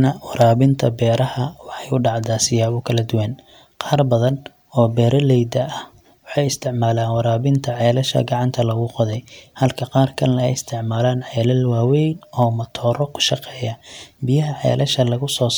waraabinta beeraha waxay u dhacdaa siyaabo kala duwan. Qaar badan oo beeraleyda ah waxay isticmaalaan waraabinta ceelasha gacanta lagu qoday, halka qaar kalena ay isticmaalaan ceelal waaweyn oo matooro ku shaqeeya. Biyaha ceelasha lagu soo